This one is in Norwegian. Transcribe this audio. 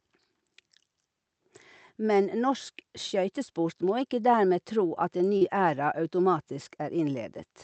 Men norsk skøytesport må ikke dermed tro at en ny æra automatisk er innledet.